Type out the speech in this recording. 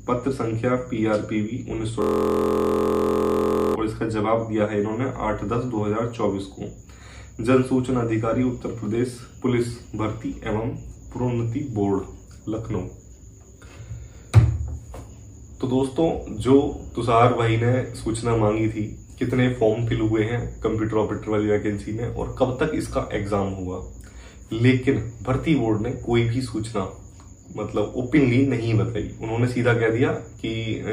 पत्र संख्या P R P we उन्नीस सौ और इसका जवाब दिया है इन्होंने आठ दस दो हजार चौबीस को जन सूचना अधिकारी उत्तर प्रदेश पुलिस भर्ती एवं प्रोन्नति बोर्ड लखनऊ तो दोस्तों जो तुषार भाई ने सूचना मांगी थी कितने फॉर्म फिल हुए हैं कंप्यूटर ऑपरेटर वाली वैकेंसी में और कब तक इसका एग्जाम हुआ लेकिन भर्ती बोर्ड ने कोई भी सूचना मतलब ओपनली नहीं बताई उन्होंने सीधा कह दिया कि